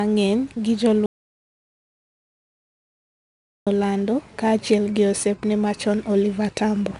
mang'eny gi jolweny Orlando, kaachiel gi osiepne machon Oliver Tambo.